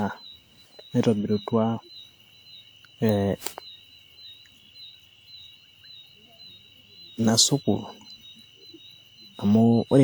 naitobiritua. ina sukuul amu ore